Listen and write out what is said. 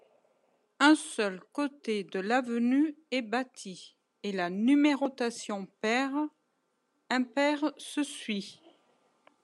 Un seul côté de l'avenue est bâti et la numérotation paire, impaire se suit.